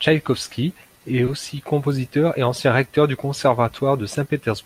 Tchaïkovski, est aussi compositeur et ancien recteur du Conservatoire de Saint-Pétersbourg.